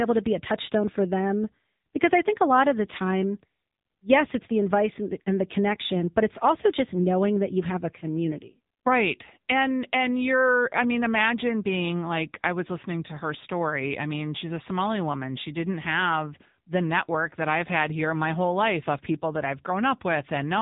able to be a touchstone for them because I think a lot of the time, yes, it's the advice and the, and the connection, but it's also just knowing that you have a community. Right. And and you're I mean imagine being like I was listening to her story. I mean, she's a Somali woman. She didn't have the network that I've had here my whole life of people that I've grown up with and